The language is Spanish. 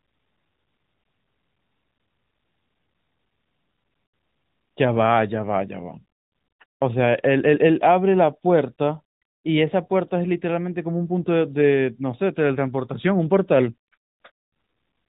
ya va, ya va, ya va. O sea, él, él- él abre la puerta y esa puerta es literalmente como un punto de, de, no sé, teletransportación, un portal.